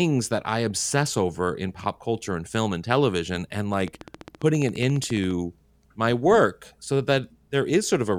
things that I obsess over in pop culture and film and television and like putting it into my work so that there is sort of a